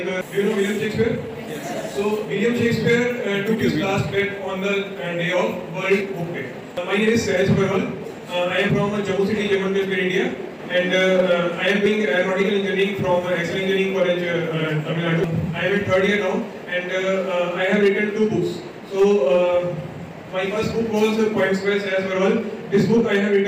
uh, do you know William Shakespeare? Yes. So William Shakespeare uh, took his last breath on the uh, day of World Book Day. Uh, my name is Sahaj Sabharwal. I am from Jammu City, Jammu and Kashmir, India and uh, uh, I am doing aeronautical engineering from uh, Excel Engineering College, Tamil Nadu. I am in third year now and I have written two books. So my first book was Point Squares as well. This book I have written